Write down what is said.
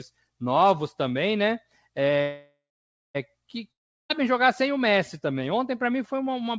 novos também, né? É, que, sabem jogar sem o Messi também. Ontem, para mim, foi uma, uma,